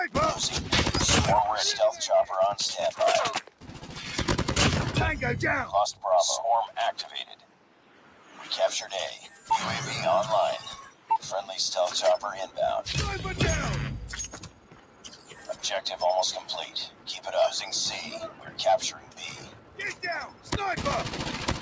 Swarm Stealth chopper on standby. Tango down! Lost Bravo. Swarm activated. We captured A. UAV online. Friendly stealth chopper inbound. Sniper down! Objective almost complete. Keep it up. C. We're capturing B. Get down! Sniper!